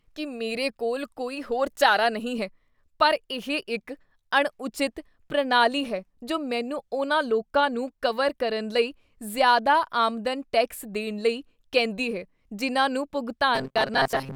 ਕੀ ਮੇਰੇ ਕੋਲ ਕੋਈ ਹੋਰ ਚਾਰਾ ਨਹੀਂ ਹੈ, ਪਰ ਇਹ ਇੱਕ ਅਣਉਚਿਤ ਪ੍ਰਣਾਲੀ ਹੈ ਜੋ ਮੈਨੂੰ ਉਨ੍ਹਾਂ ਲੋਕਾਂ ਨੂੰ ਕਵਰ ਕਰਨ ਲਈ ਜ਼ਿਆਦਾ ਆਮਦਨ ਟੈਕਸ ਦੇਣ ਲਈ ਕਹਿੰਦੀ ਹੈ ਜਿਨ੍ਹਾਂ ਨੂੰ ਭੁਗਤਾਨ ਕਰਨਾ ਚਾਹੀਦਾ